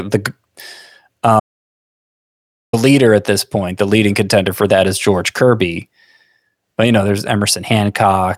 the um, the leader at this point, the leading contender for that is George Kirby. But you know, there's Emerson Hancock